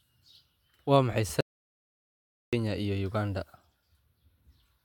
Waa maxay Kenya iyo Uganda?